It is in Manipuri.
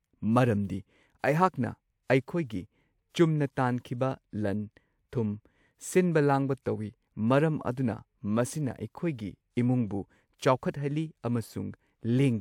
ꯃꯔꯝꯗꯤ ꯑꯩꯍꯥꯛꯅ ꯑꯩꯈꯣꯏꯒꯤ, ꯆꯨꯝꯅ ꯇꯥꯟꯈꯤꯕ, ꯂꯟ ꯊꯨꯝ ꯁꯤꯟꯕ ꯂꯥꯡꯕ ꯇꯧꯢ , ꯃꯔꯝ ꯑꯗꯨꯅ ꯃꯁꯤꯅ ꯑꯩꯈꯣꯏꯒꯤ ꯏꯃꯨꯡꯕꯨ ꯆꯥꯎꯈꯠꯍꯜꯂꯤ ꯑꯃꯁꯨꯡ ꯂꯦꯡꯗꯅ